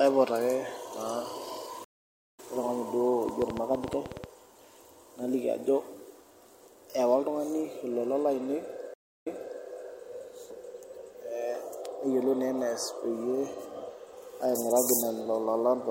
Kaipot ake olmakanikai naliki ajo ewa oltungani ilolalan lainei neyiolou duo enaas